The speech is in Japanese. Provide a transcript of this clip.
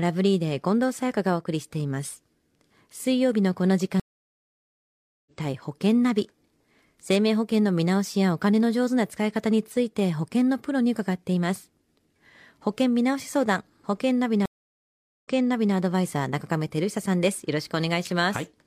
ラブリーデー近藤沙耶香がお送りしています。水曜日のこの時間たい保険ナビ。生命保険の見直しやお金の上手な使い方について保険のプロに伺っています。保険見直し相談、保険ナビのアドバイザー、中亀照久さんです。よろしくお願いします。はい。